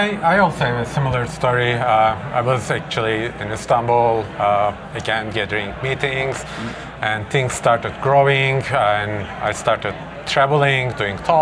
I, I, also have a similar story. Uh, I was actually in Istanbul, uh, again gathering meetings, mm-hmm. and things started growing, and I started traveling, doing